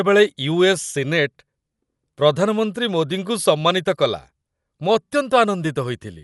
ଯେତେବେଳେ US. Senate ପ୍ରଧାନମନ୍ତ୍ରୀ ମୋଦିଙ୍କୁ ସମ୍ମାନିତ କଲା, ମୁଁ ଅତ୍ୟନ୍ତ ଆନନ୍ଦିତ ହୋଇଥିଲି।